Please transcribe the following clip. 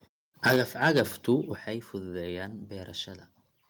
Cagaf-cagaftu waxay fududeeyaan beerashada.